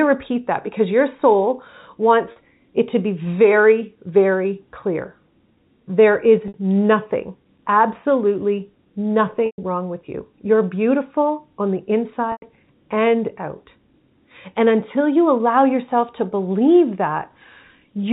to repeat that because your soul wants it to be very, very clear. There is nothing, absolutely nothing wrong with you. You're beautiful on the inside and out. And until you allow yourself to believe that,